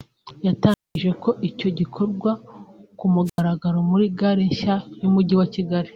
yatangije ko icyo gikorwa ku mugaragaro muri gare nshya y’Umujyi wa Kigali